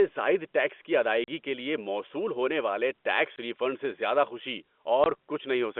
زائد ٹیکس کی ادائیگی کے لیے موصول ہونے والے ٹیکس ری فنڈ سے زیادہ خوشی اور کچھ نہیں ہو